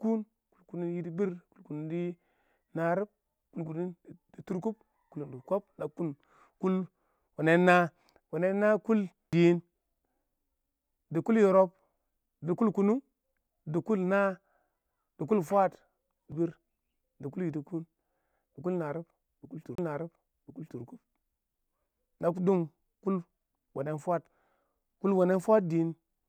kuun kui kʊnʊng dɪ yidi biir, kui kʊnʊng dɪ narɪb kʊl kʊnʊng dɪ tʊrkʊb, kʊl kʊnʊng dɪ kib a kʊn kʊl wanan haa, wanen naa kʊl dɪɪn, dɪ kʊl yɪrɪb dɪ kʊl kʊnʊng dɪ kʊl haa dɪ kʊl fweed dɪ kuun dɪ kʊl yidi biir dɪ kʊl harib dɪ kʊl tʊrkʊb lamtin kʊl wanen fwaad, kʊl wɛnɛn fwaad dɪɪn